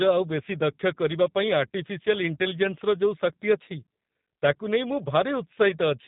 ଆଉ ବେଶି ଦକ୍ଷ କରିବା ପାଇଁ ଆର୍ଟିଫିସିଆଲ୍ ଇଣ୍ଟେଲିଜେନ୍ସର ଯୋଉ ଶକ୍ତି ଅଛି, ତାକୁ ନେଇ ମୁଁ ଭାରି ଉତ୍ସାହିତ ଅଛି